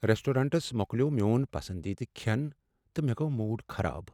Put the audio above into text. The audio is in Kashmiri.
ریسٹورینٹس مکلیو میون پسندیدٕ کھٮ۪ن تہٕ مےٚ گوو موڈ خراب ۔